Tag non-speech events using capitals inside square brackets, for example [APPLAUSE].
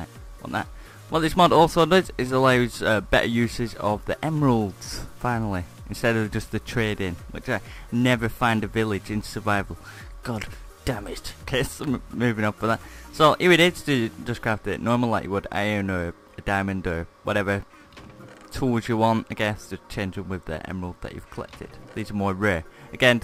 want that what this mod also does is allows uh, better usage of the emeralds, finally, instead of just the trading, which I never find a village in survival. God damn it. [LAUGHS] Okay, so moving on for that. So here it is to just craft it normal like you would iron or a diamond or whatever tools you want, I guess, to change them with the emerald that you've collected. These are more rare. Again, do